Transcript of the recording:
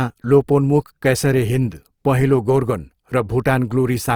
लोपोन्मुख कैसर इ हिन्द, पहेँलो गोर्गोन र भुटान ग्लोरी